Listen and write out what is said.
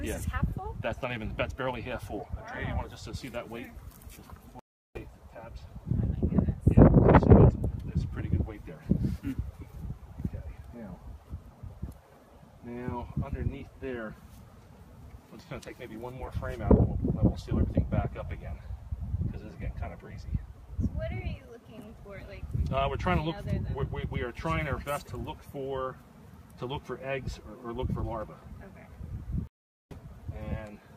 yeah. is half full. That's not even. That's barely half full. Wow. Okay. You want to just to uh, see that weight? Just hold underneath the tabs see that's, that's pretty good weight there. Okay, now, now underneath there, I'm just going to take maybe one more frame out and we'll, we'll seal everything back up again because this is getting kind of breezy. So what are you looking for? Like, uh, we're trying to look. we, we, are trying our best to look for to look for eggs or, or look for larvae. Okay. And.